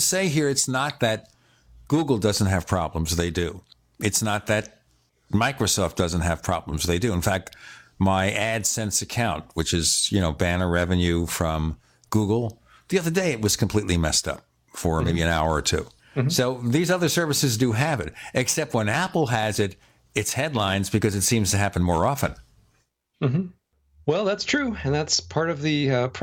say here it's not that Google doesn't have problems, they do. It's not that Microsoft doesn't have problems, they do. In fact, my AdSense account, which is, you know, banner revenue from Google, the other day it was completely messed up for mm-hmm. maybe an hour or 2 mm-hmm. So these other services do have it, except when Apple has it, it's headlines because it seems to happen more often. Mm-hmm. Well, that's true. And that's part of the uh,